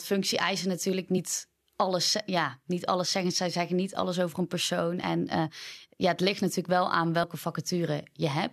functie-eisen natuurlijk niet alles, ja, niet alles zeggen. Zij zeggen niet alles over een persoon. En ja, het ligt natuurlijk wel aan welke vacature je hebt.